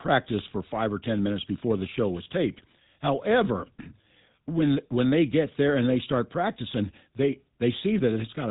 practice for five or ten minutes before the show was taped. However, when when they get there and they start practicing, they they see that it's got